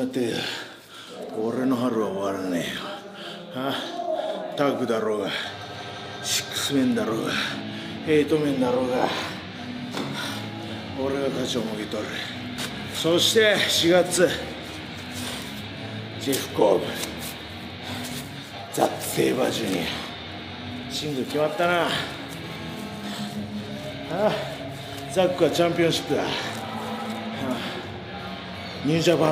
まって俺の春は終わらねえよ、あ、タッグだろうがシックスメンだろうがヘイトメンだろうが俺が勝ちをもぎ取るそして4月ジェフ・コーブザ・セーバージュニアシング決まったなああザックはチャンピオンシップだ、ニュージャパ